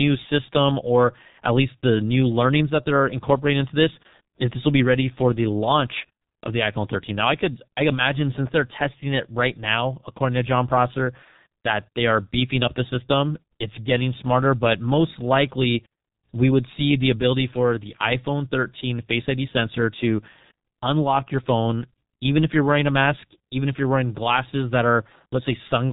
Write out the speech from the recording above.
new system or at least the new learnings that they're incorporating into this, if this will be ready for the launch of the iPhone 13. Now, I could I imagine since they're testing it right now, according to Jon Prosser, that they are beefing up the system. It's getting smarter, but most likely we would see the ability for the iPhone 13 Face ID sensor to unlock your phone, even if you're wearing a mask, even if you're wearing glasses that are, let's say,